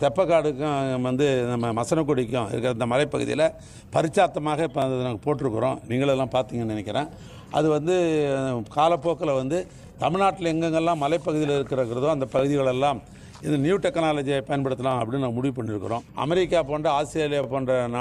தெப்பக்காடுக்கும் வந்து நம்ம மசனக்குடிக்கும் இருக்கிற இந்த மலைப்பகுதியில் பரிச்சாத்தமாக இப்போ நாங்கள் போட்டிருக்கிறோம் நீங்களெல்லாம் பார்த்தீங்கன்னு நினைக்கிறேன் அது வந்து காலப்போக்கில் வந்து தமிழ்நாட்டில் எங்கெங்கெல்லாம் மலைப்பகுதியில் இருக்கிறதோ அந்த பகுதிகளெல்லாம் இது நியூ டெக்னாலஜியை பயன்படுத்தலாம் அப்படின்னு நான் முடிவு பண்ணியிருக்கிறோம் அமெரிக்கா போன்ற ஆஸ்திரேலியா போன்ற